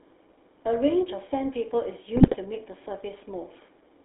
a range of sandpaper is used to make the surface smooth